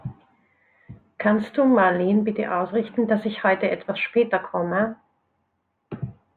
Kannst du Marleen bitte ausrichten, dass ich heute etwas später komme?